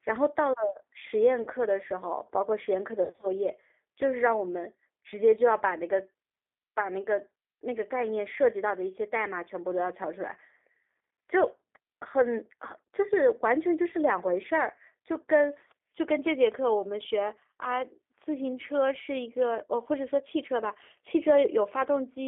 然后到了实验课的时候，包括实验课的作业。就是让我们直接就要把那个把那个那个概念涉及到的一些代码全部都要敲出来，就很啊就是完全就是两回事儿，就跟就跟这节课我们学啊。自行车是一个，呃，或者说汽车吧，汽车有发动机，